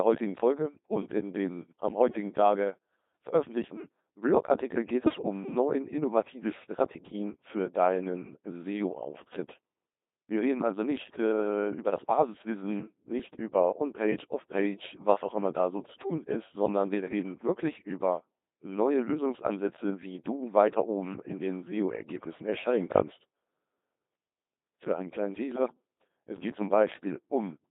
heutigen Folge und in dem am heutigen Tage veröffentlichten Blogartikel geht es um neun innovative Strategien für deinen SEO-Auftritt. Wir reden also nicht äh, über das Basiswissen, nicht über On-Page, Off-Page, was auch immer da so zu tun ist, sondern wir reden wirklich über neue Lösungsansätze, wie du weiter oben in den SEO-Ergebnissen erscheinen kannst. Für einen kleinen Teaser. Es geht zum Beispiel um